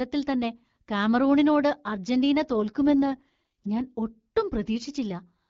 മത്സരത്തിൽത്തന്നെ കാമറൂണിനോട് അർജന്റീന തോൽക്കുമെന്ന് ഞാന്‍ ഒട്ടും പ്രതീക്ഷിച്ചില്ല.